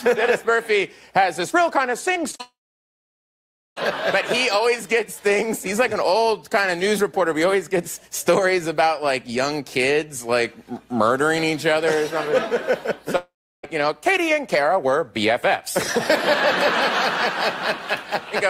Dennis Murphy has this real kind of sing-song but he always gets things. He's like an old kind of news reporter. We he always gets stories about like young kids like murdering each other or something. so it'll you know, Katie and Kara were BFFs. he